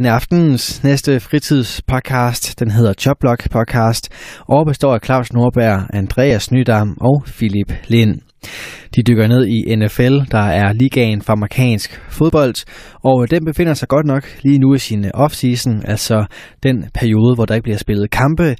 aftenens næste fritidspodcast. Den hedder Choplock Podcast og består af Claus Nordberg, Andreas Nydam og Philip Lind. De dykker ned i NFL, der er ligaen for amerikansk fodbold, og øh, den befinder sig godt nok lige nu i sin øh, offseason, altså den periode, hvor der ikke bliver spillet kampe,